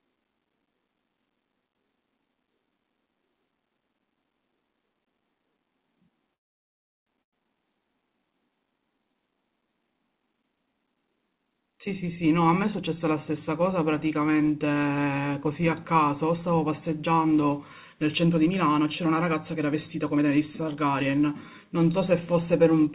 Sì, sì, sì, no, a me è successa la stessa cosa praticamente eh, così a caso. Stavo passeggiando nel centro di Milano e c'era una ragazza che era vestita come Daenerys Targaryen. Non so se fosse per un